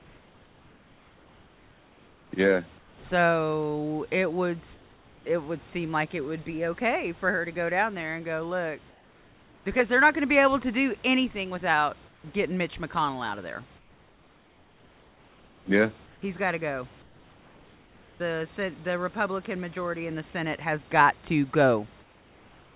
Yeah. So it would it would seem like it would be okay for her to go down there and go look because they're not going to be able to do anything without getting Mitch McConnell out of there. Yeah. He's got to go. The the Republican majority in the Senate has got to go.